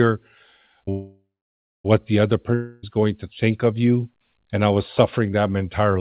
what the other person is going to think of you, and I was suffering that my entire